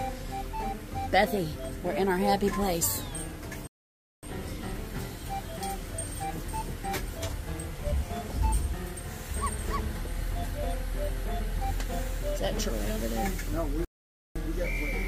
Bethy, we're in our happy place. Is that Troy over there? No, we, we got